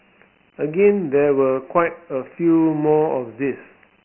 again there were quite a few more of these